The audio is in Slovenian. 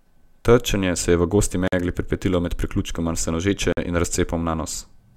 Trčenje se je v gosti megli pripetilo med priključkom Senožeče in razcepom Nanos.